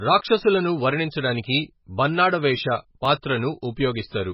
రాక్షసులను వర్ణించడానికి 'బన్నాడ వేష' పాత్రను ఉపయోగిస్తారు.